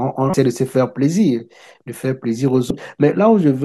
on- essaie de se faire plaisir, de faire plaisir aux autres. Mais là où je veux